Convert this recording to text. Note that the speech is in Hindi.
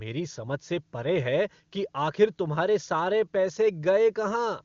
मेरी समझ से परे है कि आखिर तुम्हारे सारे पैसे गए कहां?